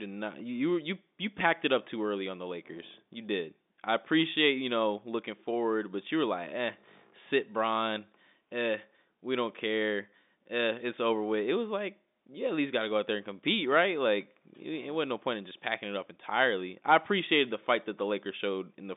did not you you you, packed it up too early on the Lakers. You did. I appreciate you know looking forward, but you were like, eh, sit Bron, eh, we don't care, eh, it's over with. It was like you at least got to go out there and compete, right? Like it wasn't no point in just packing it up entirely. I appreciated the fight that the Lakers showed in the